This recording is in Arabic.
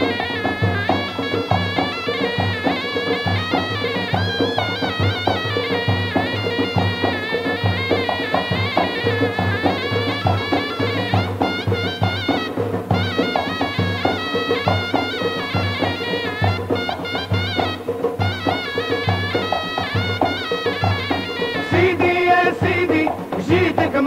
حكم